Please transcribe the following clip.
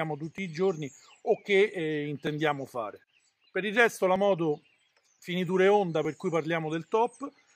tutti i giorni o che eh, intendiamo fare. Per il resto la moto finiture Honda per cui parliamo del top,